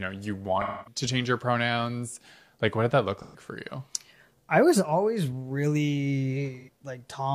know you wanted to change your pronouns like what did that look for you i was always really like